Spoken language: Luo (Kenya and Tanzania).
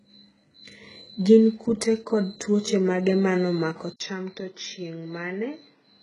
gin kute kod tuoche mage manomako cham to chieng' mane?